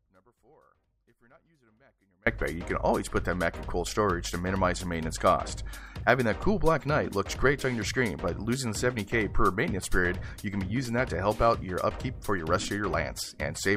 mech bay, you can always put that mech in cold storage to minimize the maintenance cost. Having that cool black knight looks great on your screen, but losing the 70k per maintenance period, you can be using that to help out your upkeep for your rest of your lance, and save